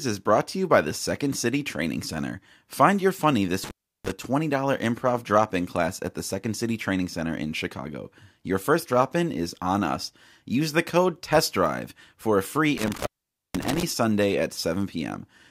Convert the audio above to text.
is brought to you by the Second City Training Center. Find your funny this $20 improv drop in class at the Second City Training Center in Chicago. Your first drop in is on us. Use the code TESTDRIVE for a free Sunday at 7 p.m.